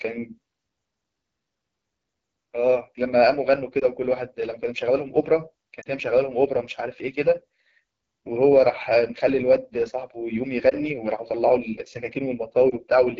كان اه لما قاموا غنوا كده وكل واحد لما كان مشغل لهم اوبرا كانت هي مشغله لهم اوبرا مش عارف ايه كده وهو راح مخلي الواد صاحبه يقوم يغني وراحوا طلعوا السكاكين والمطاوي وبتاع واللي